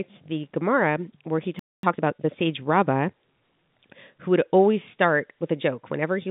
the Gemara where he talks about the sage Rabbah who would always start with a joke. Whenever he